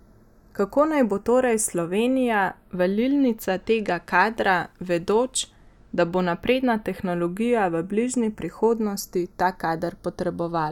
Kako naj bo torej Slovenija valilnica tega kadra, vedoč, da bo napredna tehnologija v bližnji prihodnosti ta kader potrebovala?